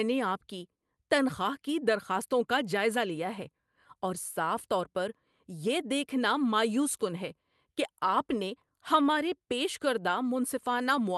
نے آپ کی تنخواہ کی درخواستوں کا جائزہ لیا ہے، اور صاف طور پر، یہ دیکھنا مایوس کن ہے کہ آپ نے ہمارے پیش کردہ منصفانہ